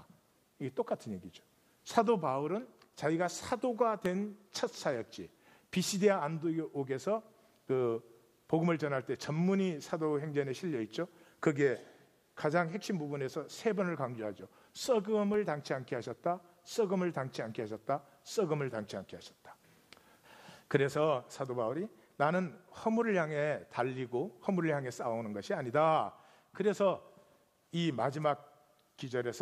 이게 똑같은 얘기죠. 사도 바울은 자기가 사도가 된 첫 사역지 비시디아 안드옥에서 그 복음을 전할 때 전문이 사도행전에 실려 있죠. 거기에 가장 핵심 부분에서 세 번을 강조하죠. 썩음을 당치 않게 하셨다. 썩음을 당치 않게 하셨다. 썩음을 당치 않게 하셨다. 그래서 사도 바울이 나는 허물을 향해 달리고 허물을 향해 싸우는 것이 아니다. 그래서 이 마지막 기절에서